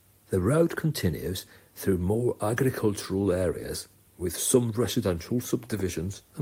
The road continues through more agricultural areas with some residential subdivisions